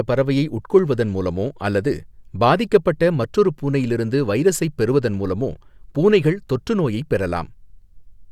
பறவையை உட்கொள்வதன் மூலமோ அல்லது பாதிக்கப்பட்ட மற்றொரு பூனையிலிருந்து வைரஸைப் பெறுவதன் மூலமோ பூனைகள் தொற்றுநோயைப் பெறலாம்.